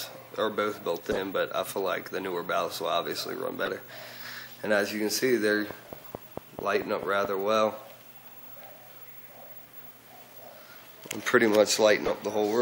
are both built in, but I feel like the newer ballast will obviously run better. And as you can see, they're lighting up rather well. And pretty much lighting up the whole